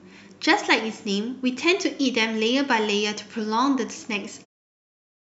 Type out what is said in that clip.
just like its name we tend to eat them layer by layer to prolong the snack's lifespan